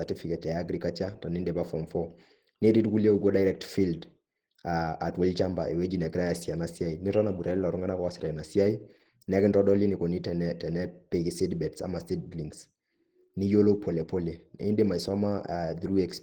certificate e agriculture tenidipa form four Netii irkulikae oopuo direct field aatua olchamba ewueji negirae aasie ena siai niton aboitare iltungana oasita ina siai naa ekitodoli enikoni tenepiko seed bed ashu seedlings Niyiolou polepole nidim eisuma through